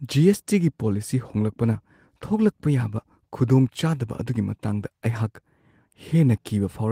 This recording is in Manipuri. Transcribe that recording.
ꯖꯤ. ꯑꯦꯁ. ꯇꯤ. ꯒꯤ ꯄꯣꯂꯤꯁꯤ ꯍꯣꯡꯂꯛꯄꯅ ꯊꯣꯛꯂꯛꯄ ꯌꯥꯕ ꯈꯨꯗꯣꯡꯆꯥꯗꯕ ꯑꯗꯨꯒꯤ ꯃꯇꯥꯡꯗ ꯑꯩꯍꯥꯛ ꯍꯦꯟꯅ ꯀꯤꯕ